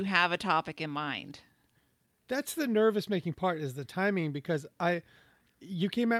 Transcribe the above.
have a topic in mind. That's the nervous making part is the timing because I you came at